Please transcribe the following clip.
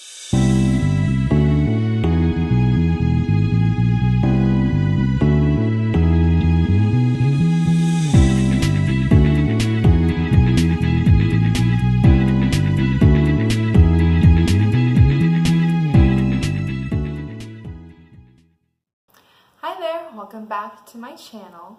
to my channel.